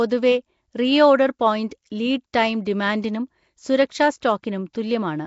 പൊതുവേ reorder point lead time ഡിമാൻഡിനും സുരക്ഷാ സ്റ്റോക്കിനും തുല്യമാണ്.